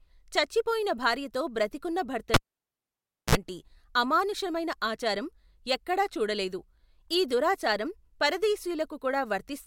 చచ్చిపోయిన భార్యతో బ్ర తికున్న భర్తను అమానుషమైన ఆచారం ఎక్కడా చూడలేదు, ఈ దురాచారం పరదేశీయులకుకూడా వర్తిస్తుందా